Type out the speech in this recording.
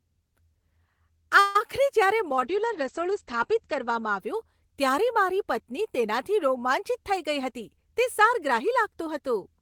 આખરે જ્યારે મોડ્યુલર રસોડું સ્થાપિત કરવામાં આવ્યું ત્યારે મારી પત્ની તેનાથી રોમાંચિત થઈ ગઈ હતી. તે સારગ્રાહી લાગતું હતું!